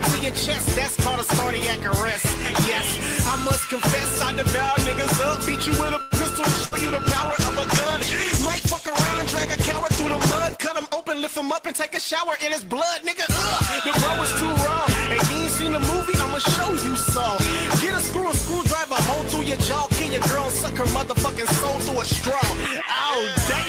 your chest. That's called a cardiac arrest. Yes, I must confess, I devour niggas up. Beat you with a pistol to show you the power of a gun. Might fuck around and drag a coward through the mud. Cut him open, lift him up, and take a shower in his blood. Nigga, ugh, the bro is too wrong. And you ain't seen the movie, I'ma show you some. Get a screw, a screwdriver, hole through your jaw. Kill your girl, suck her motherfucking soul through a straw. Oh, damn.